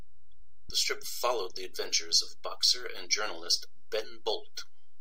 The strip followed the adventures of boxer and journalist Ben Bolt.